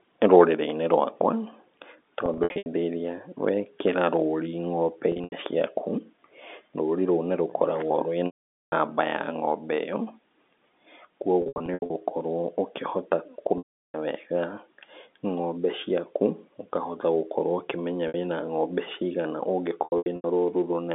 rũrĩrĩ-inĩ rwakwa, tondũ hĩndĩ ĩrĩa wekĩra rũri ng'ombe-inĩ ciaku, rũri rũu nĩrũkoragwo rwĩna namba ya ng'ombe ĩyo, kuoguo nĩũgũkorwo ũkĩhota wega ng'ombe ciaku, ũkahota gũkorwo ũkĩmenya wĩna ng'ombe cigana ũngĩkorwo wĩna rũru rũnene.